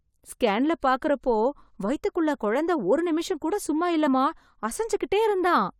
ஸ்கேன்ல பாக்கறப்போ, வயித்துக்குள்ள கொழந்த ஒரு நிமிஷம்கூட சும்மா இல்லமா... அசஞ்சி கிட்டே இருந்தான்...